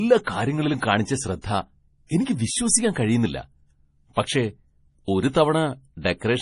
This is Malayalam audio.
എല്ലാ കാര്യങ്ങളിലും കാണിച്ച ശ്രദ്ധ എനിക്ക് വിശ്വസിക്കാൻ കഴിയുന്നില്ല, പക്ഷേ ഒരു തവണ ഡെക്കറേഷൻസിന്